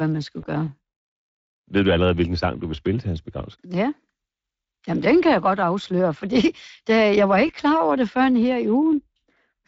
hvad man skal gøre. Ved du allerede, hvilken sang du vil spille til hans begravelse? Ja. Jamen, den kan jeg godt afsløre, fordi da, jeg var ikke klar over det før her i ugen.